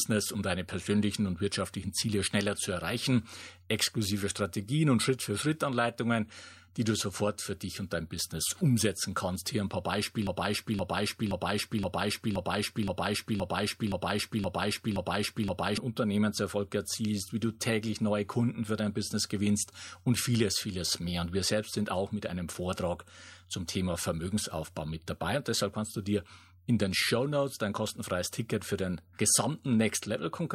Business, um deine persönlichen und wirtschaftlichen Ziele schneller zu erreichen, exklusive Strategien und Schritt-für-Schritt-Anleitungen die du sofort für dich und dein Business umsetzen kannst. Hier ein paar Beispiele, Unternehmenserfolg erzielst, wie du täglich neue Kunden für dein Business gewinnst und vieles, vieles mehr. Und wir selbst sind auch mit einem Vortrag zum Thema Vermögensaufbau mit dabei. Und deshalb kannst du dir in den Show Notes dein kostenfreies Ticket für den gesamten Next Level Kongress